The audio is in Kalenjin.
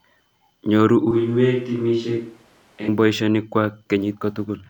Nyoru uinweek timishek en poishonikwak kenyit kotugul